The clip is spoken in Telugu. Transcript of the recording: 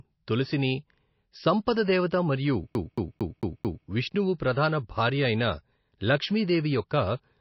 తులసిని, సంపద దేవత మరియు విష్ణువు ప్రధాన భార్య అయిన లక్ష్మిదేవి యొక్క